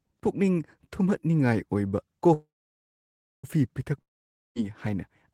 ꯄꯨꯛꯅꯤꯡ ꯊꯨꯝꯍꯠꯅꯤꯡꯉꯥꯏ ꯑꯣꯏꯕ ꯀꯣꯐꯤ ꯄꯤꯊꯛꯄ ꯍꯥꯏꯅ